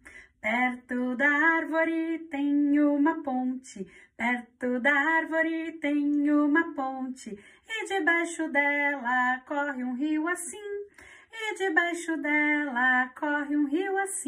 Perto da árvore tem uma ponte, perto da árvore tem uma ponte, e debaixo dela corre um rio assim. E debaixo dela corre um rio assim.